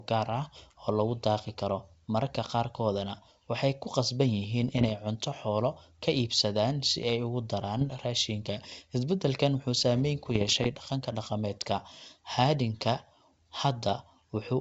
gaar ah oo lagu daaqi karo, mararka qaarkoodna waxay ku qasban yihiin inay cunto xoolo ka iibsadaan si ay ugu daraan raashinka. Isbeddelkan wuxuu saameyn ku yeeshay dhaqanka dhaqameed. Herding ka hadda wuxuu